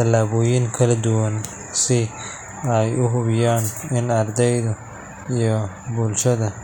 tallaabooyin kala duwan si ay u hubiyaan in ardayda iyo bulshada